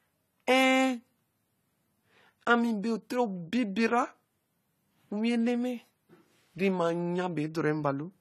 Err, ami mbɛ toro abibira onwi Eleme rɛ ma ya bɛ eforɛ mbalo